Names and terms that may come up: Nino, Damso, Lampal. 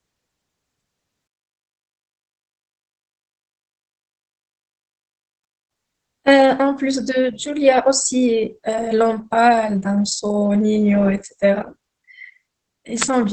Euh, en plus de Julia aussi, euh, Lampal, Damso, Nino, etc. Ils sont